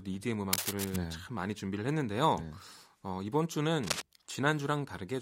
EDM 음악들을 네. 참 많이 준비를 했는데요. 네. 어, 이번 주는 지난 주랑 다르게